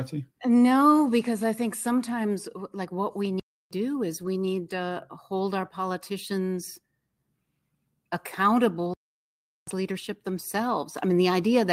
No, because I think sometimes, like, what we need do is we need to hold our politicians accountable leadership themselves. I mean, the idea